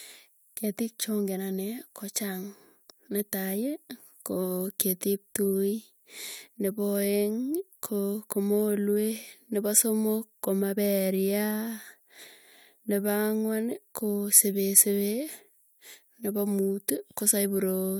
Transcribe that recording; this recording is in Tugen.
Ketik chang'en anee, ko chang netai ko ketip tui, nepoeng ko komolue, nepo somok ko maperia, nepa angwan ko sepesepe, nepo muut ko cypross,